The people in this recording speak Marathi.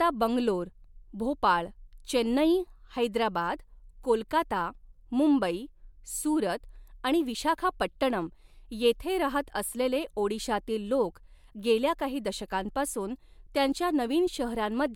बंगलोर, भोपाळ, चेन्नई, हैदराबाद, कोलकाता, मुंबई, सुरत आणि विशाखापट्टणम येथे रहात असलेले ओडिशातील लोक गेल्या काही दशकांपासून त्यांच्या नवीन शहरांमध्ये